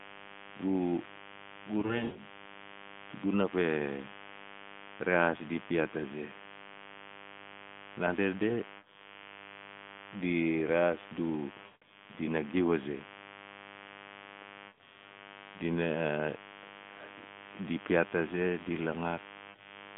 gu- u- u gu raain guna we, rexaas di piyaat a ze. Naandi de di rexaas du dina giu a ze. Dina a- a di piyaat aze di langar,